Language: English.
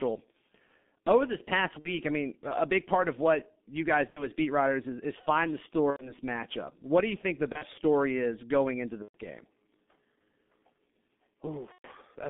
Over this past week, I mean, a big part of what you guys as beat writers is, is find the story this matchup. What do you think the best story is going into this game? Ooh, that's